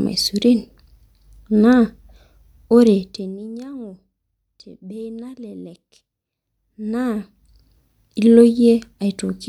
ilmaisurin, naa ore teninyang'u te bei nalelek naa ilo iyie aitoki